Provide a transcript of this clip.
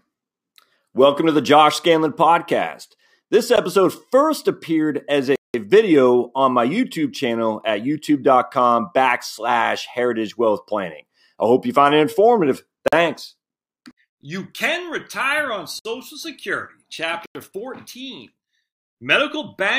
Welcome to the Josh Scandlen podcast. This episode first appeared as a video on my YouTube channel at youtube.com backslash heritage wealth planning. I hope you find it informative. Thanks. You can retire on Social Security, Chapter 14. Medical